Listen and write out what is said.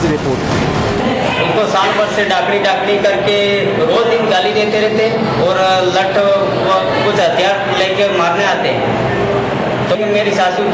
report की इनको साल भर से डाकड़ी डाकड़ी करके रोज दिन गाली देते रहते और लठ कुछ हथियार लेके मारने आते तो मेरी सासू